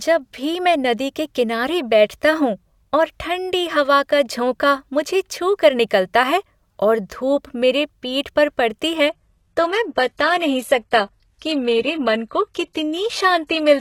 जब भी मैं नदी के किनारे बैठता हूँ और ठंडी हवा का झोंका मुझे छू कर निकलता है और धूप मेरे पीठ पर पड़ती है, तो मैं बता नहीं सकता कि मेरे मन को कितनी शांति मिलती